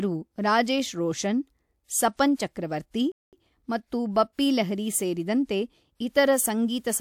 ರಾಜೇಶ್ ರೋಷನ್, ಸಪನ್ ಚಕ್ರವರ್ತಿ ಮತ್ತು ಬಪ್ಪಿ ಲಹಿರಿ ಸೇರಿದಂತೆ ಇತರ ಸಂಗೀತ